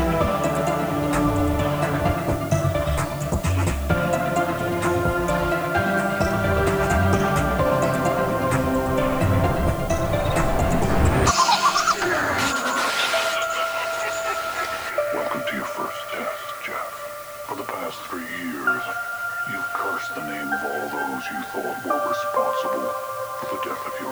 responsible for the death of your